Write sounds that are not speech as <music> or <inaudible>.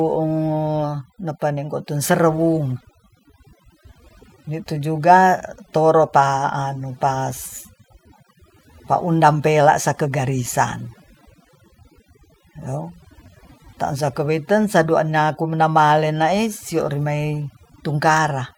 <hesitation> napanengutun serewung ni tu juga toro pa <hesitation> pas pa undampela sake garisan taansakoweiten saduana kunmina malenais siu riami tungkara